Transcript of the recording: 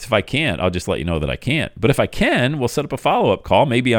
if I can't, I'll just let you know that I can't. But if I can, we'll set up a follow up call, maybe